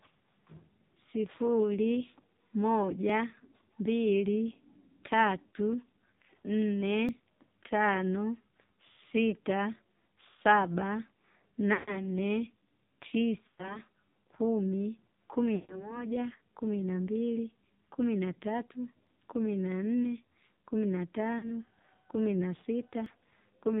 sifuri, moja, mbili, tatu, nne, tano, sita, saba, nane, tisa, kumi, kumi namoja, kumi nambili, kumi natatu, kumi na nne, kumi natano, kumi nasita, kumi